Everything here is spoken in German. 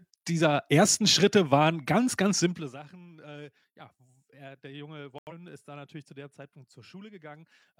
dieser ersten Schritte waren ganz, ganz simple Sachen. Äh, ja, er, der junge Warren ist da natürlich zu der Zeitpunkt zur Schule gegangen.